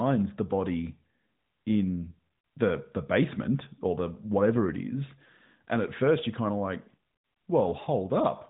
finds the body in the the basement or the whatever it is and at first you're kind of like well hold up